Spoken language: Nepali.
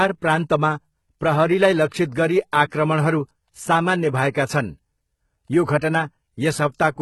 प्रान्तमा प्रहरीलाई लक्षित गरी आक्रमणहरू सामान्य भएका छन्, यो घटना यस हप्ताको